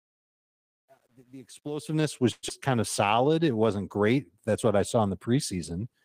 like uh, the, the, explosiveness was just kind of solid. It wasn't great. That's what I saw in the preseason.